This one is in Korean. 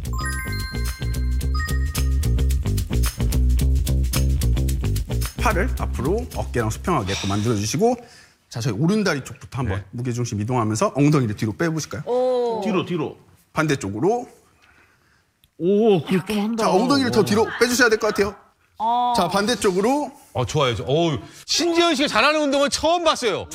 팔을 앞으로 어깨랑 수평하게 만들어주시고 자, 저희 오른다리 쪽부터 한번 네. 무게 중심 이동하면서 엉덩이를 뒤로 빼보실까요? 오. 뒤로 뒤로. 반대쪽으로. 오, 그좀 한다. 자, 엉덩이를 더 뒤로 빼주셔야 될 것 같아요. 어. 자, 반대쪽으로. 아, 좋아요. 어, 신지현 씨가 잘하는 운동을 처음 봤어요.